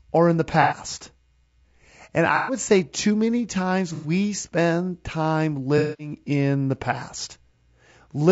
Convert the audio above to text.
or in the past. And I say too many times we spend time living in the past,